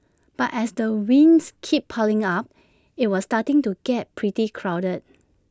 but as the wins keep piling up IT was starting to get pretty crowded